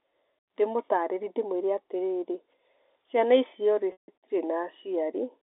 ndĩmũtarĩrie ndĩmwĩre atĩrĩrĩ, ciana icio rĩ, citirĩ na ciari,